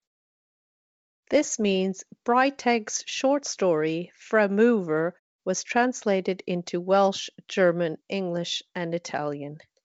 This means Breiteig's short story "Fremover" was translated into Welsh, German, English and Italian.